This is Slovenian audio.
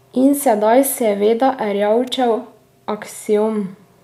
In sedaj seveda Erjavčev aksiom.